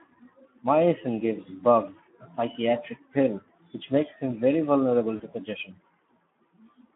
Myicin gives Bugs a psychiatric pill which makes him very vulnerable to suggestion.